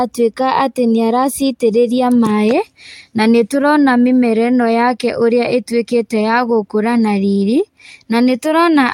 nĩaratuĩka atĩ nĩaracitĩrĩria maĩ, na nĩtũrona mĩmera ĩno yake ũrĩa ĩtuĩkĩte ya gũkũra na riri, na nĩtũrona